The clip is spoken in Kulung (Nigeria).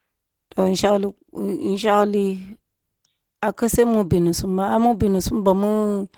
mu ngabniyi insaki gabi sa ba, toh in shagli a kaseh mubinisum ba a mubinisum bamu